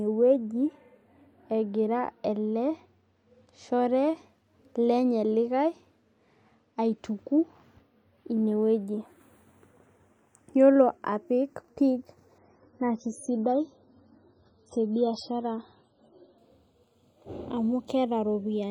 ineweji egira ele shore lenye likae aituku ineweji. Iyiolo apik pig naa kisidai tee biashara amuu keeta iropiani